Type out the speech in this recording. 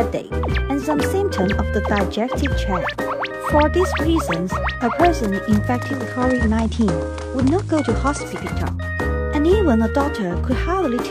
headache and some symptom of the digestive tract. For these reasons, a person infected with COVID-19 would not go to hospital. And even a doctor could hardly